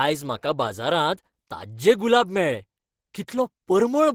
आयज म्हाका बाजारांत ताज्जे गुलाब मेळ्ळे. कितलो परमळ